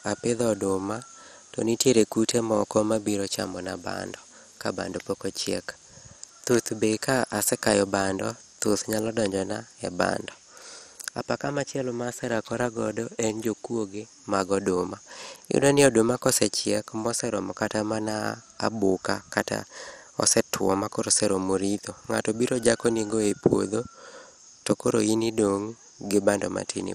apidho oduma to nitiere kute moko mabiro chamona bando, ka bando pok ochiek. Thuth be ka asekayo bando, thuth nyalo donjona e bando. Apaka machielo ma aserakora godo en jokuoge mag oduma. Iyudo ni oduma ka osechiek moseromo kata mana aboka kata osetuo ma koro oseromo ritho, ng'ato biro jakonigo e puodho, to koro in idong' gi bado matin e